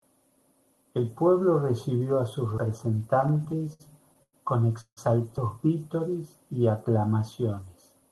El pueblo recibió a sus representantes con exaltados vítores y aclamaciones.